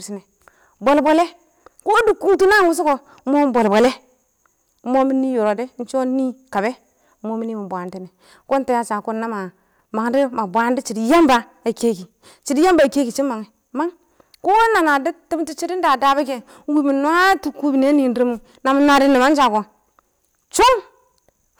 shɪne, bɔl-bɔlɛ, kɔ dɪ kʊgntʊ naan wʊshʊ kɔ ɪng mɔ bɔl bɔlɛ ɪng mɔ mɪ nɪ yɔrɔb dɛ, ɪng, shɔ ɪng na kabɛ ɪng mɔ mɪ nɪ ma bwaantɪ nɛ. Kɔn tɛshɔ a sha ma bwaan dɔ shɪdɔ yamba a kɛkɪ. Shɪdo yamba a kɛkɪ shɪn mangɛ mang, kɔ nana dɪ tɪmtɔ shɪdɔ da a dabɔ kɛ, ɪng wɪ mɪ nwatɔ kubini a nɪɪn dɪrr mɪn nami nwadɔ nɪmansha kɔ, chung